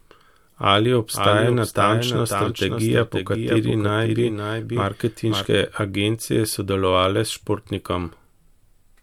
Ali obstaja natančna strategija, po kateri naj bi marketinške agencije sodelovale s športnikom?